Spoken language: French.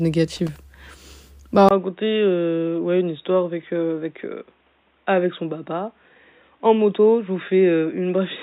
négatives. Bah, raconté, euh, ouais, une histoire avec, euh, avec, euh, avec son papa. En moto, je vous fais euh, une bref.